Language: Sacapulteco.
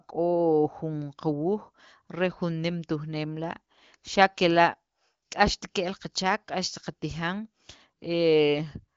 k'o jun qawuuj re jun nem tujneem la', xa' kela' k'axt ke'l qachaak, k'axt qatijan, he